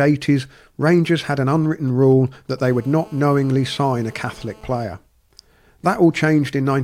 80s, Rangers had an unwritten rule that they would not knowingly sign a Catholic player. That all changed in